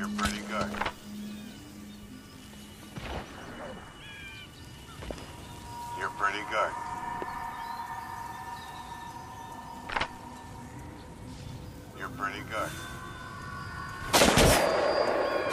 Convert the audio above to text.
Ready, guard. You're pretty good.